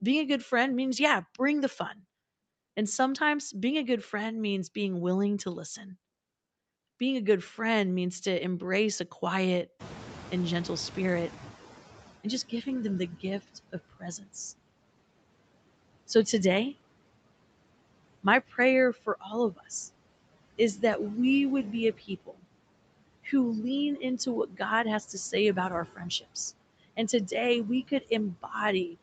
being a good friend means yeah, bring the fun. And sometimes being a good friend means being willing to listen. Being a good friend means to embrace a quiet and gentle spirit and just giving them the gift of presence. So today, my prayer for all of us is that we would be a people who lean into what God has to say about our friendships. And today we could embody